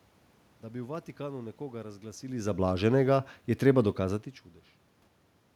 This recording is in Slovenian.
Da bi v Vatikanu nekoga razglasili za blaženega, je treba dokazati čudež.